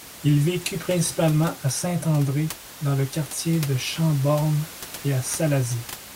Il vécut principalement à Saint-André dans le quartier de Champ-Borne et à Salazie.